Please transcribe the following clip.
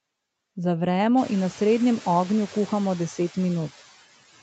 Zavremo in na srednjem ognju kuhamo deset minut.